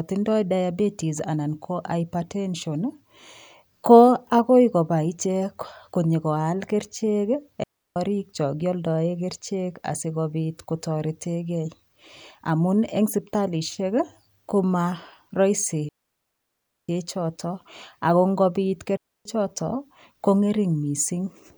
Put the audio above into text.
tindoi diabeties anan ko hypertension ko akoi koba ichek akoi ichek koyokoal kerichek korik chokioldae kerichek asikopit kotoretegei. Amun eng sipitalishek ko marahisi[ kerichechotok ako ngopit kong'ering' mising.